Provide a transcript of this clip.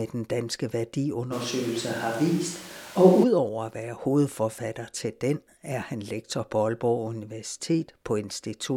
den danske værdiundersøgelse har vist, og udover at være hovedforfatter til den, er han lektor på Aalborg Universitet på Institut